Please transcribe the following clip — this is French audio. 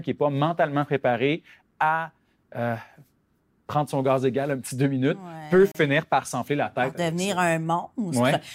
qui n'est pas mentalement préparé à euh, prendre son gaz égal un petit deux minutes, peut finir par s'enfler la tête. devenir un monstre.